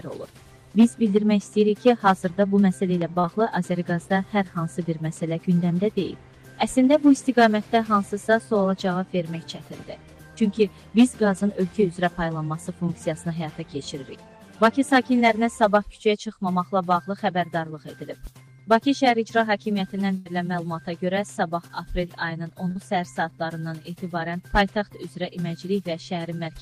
olur. Biz bildirmək istəyirik ki, hazırda bu məsələ ilə bağlı Azərqazda hər hansı bir məsələ gündəmdə deyil. Əslində bu istiqamətdə hansısa suala cavab vermək çətindir. Çünki biz qazın ölkə üzrə paylanması funksiyasını həyata keçiririk. Bakı sakinlərinə sabah küçəyə çıxmamaqla bağlı xəbərdarlıq edilib. Bakı Şəhər İcra Hakimiyyətindən verilən məlumata görə sabah aprel ayının 10-u səhər saatlarından etibarən paytaxt üzrə iməcəlik və şəhərin